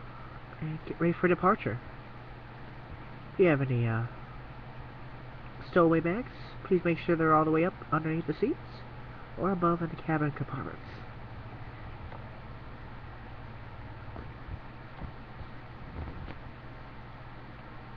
and get ready for departure. If you have any uh, stowaway bags, please make sure they're all the way up underneath the seats or above in the cabin compartments.